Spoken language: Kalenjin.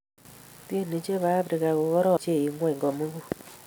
Tienii che bo Afrika ko ororon ochei eng ng'ony komugul.